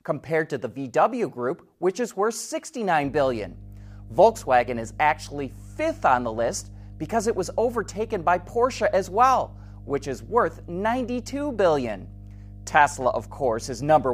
compared to the VW Group, which is worth $69 billion. Volkswagen is actually fifth on the list because it was overtaken by Porsche as well, which is worth $92 billion. Tesla, of course, is number